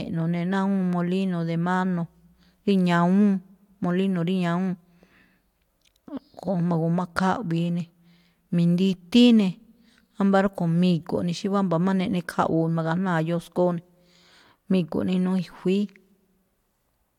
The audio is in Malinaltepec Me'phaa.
me̱ꞌno̱ ne̱ ná awúun molino de mano, rí ñawúun, molino rí ñawúun, o ma̱gu̱makhaꞌwi̱i ne̱, mi̱nditíí ne̱, ámba̱ rúꞌkho̱ mi̱go̱ ne̱, xí wámba̱ má neꞌnekhaꞌwu̱u ne̱, ma̱ga̱jnáa yoskoo ne̱, mi̱go̱ ne̱ inuu ijui̱í.